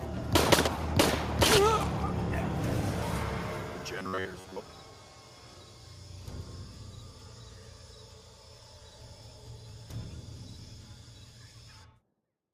and Raidersbrook.